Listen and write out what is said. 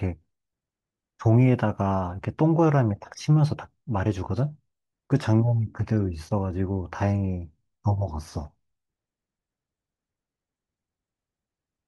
이렇게 종이에다가 이렇게 동그라미 딱 치면서 딱 말해주거든 그 장면이 그대로 있어가지고 다행히 넘어갔어